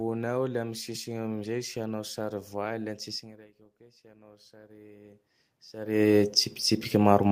ambony eo. Le am sisigny amizay asinao sary Voavy. Le antsisigny raike eo ke asinao sary sary tsipitsipike